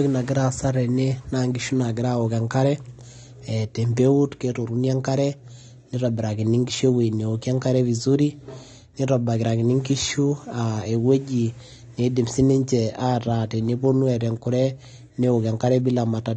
nagira aasa tene naa inkishu nagira aok enkare te mpeut. keturuni enkare, nitobirakini nkishu ewueji neokie enkare vizuri nitobirakini aa ewueji na idim sii ninche tenepuonu eeta enkure, neok enkare bila